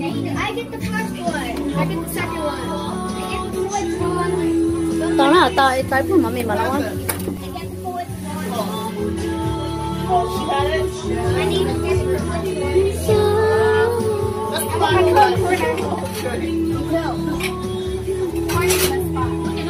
Start it's open, one. I